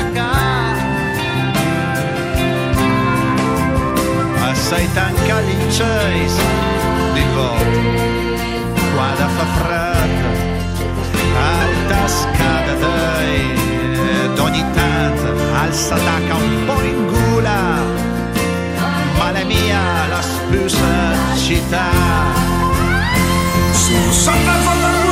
bacca assai tanca l'inceis di qua da fa frata alta scada dai d'ogni tanto alza tacca un po' felicità. Sono sempre fatta